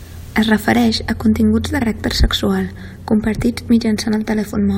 Es refereix a continguts de caràcter sexual, compartits mitjançant el telèfon